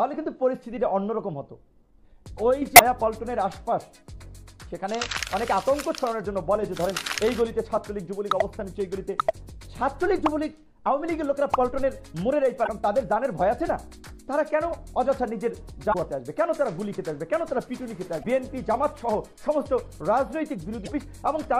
তাহলে কিন্তু পরিস্থিতিটা অন্যরকম হতো ওই নয়া পল্টনের আশপাশ সেখানে অনেক আতঙ্ক ছড়ানোর জন্য বলে যে ধরেন এই গলিতে ছাত্রলীগ যুবলীগ অবস্থান নিচ্ছে এই গলিতে ছাত্রলীগ যুবলীগ আওয়ামী লীগের লোকেরা পল্টনের মোড়ের এই পার কারণ তাদের দানের ভয় আছে না তারা কেন অযথা নিজের খুয়াতে আসবে কেন তারা গুলি খেতে আসবে কেন তারা পিটুনি খেতে বিএনপি জামাত সহ সমস্ত রাজনৈতিক বিরোধী অফিস এবং তারা